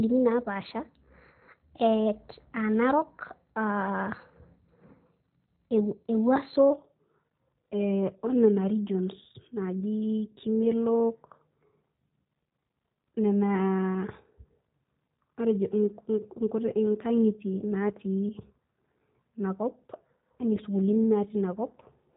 naapashipaasha.te narok, ewuaso, ee o nena regions naaji kimelok, nena matejo inkangitie natii ina kop. matejo sukuulini natii ina kop,